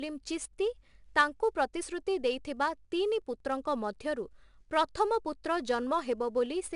ସଲିମ୍ ଚିସ୍ତି ତାଙ୍କୁ ପ୍ରତିଶ୍ରୁତି ଦେଇଥିବା ତିନି ପୁତ୍ରଙ୍କ ମଧ୍ୟରୁ ପ୍ରଥମ ପୁତ୍ର ଜନ୍ମ ହେବ ବୋଲି